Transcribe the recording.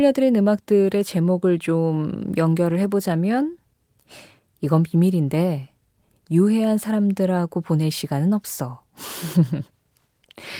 들려드린 음악들의 제목을 좀 연결을 해보자면 이건 비밀인데 유해한 사람들하고 보낼 시간은 없어.